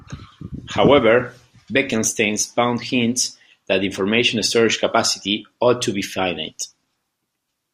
However, Bekenstein's bound hints that the information storage capacity ought to be finite.